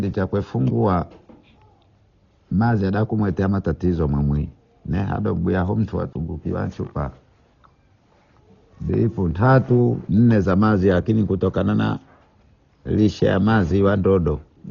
chakufungua mazi ada kuletea matatizo mwamwi nihado dripu tatu nne za mazi lakini kutokana rishe ya manzi iwandodo